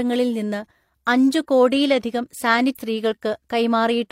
കേന്ദ്രങ്ങളില്‍ നിന്ന് അഞ്ചു കോടിയിലധികം സാനിറ്ററി സ്ത്രീകള്‍ക്ക് കൈമാറിയിട്ടുണ്ട്.